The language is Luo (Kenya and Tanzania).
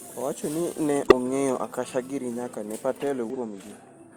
Owacho ni ne ong'eyo Akasha giri nyaka ne Patel kuomgi.